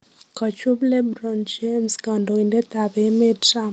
Kachup Le Bron James kandoindet ab emet Trump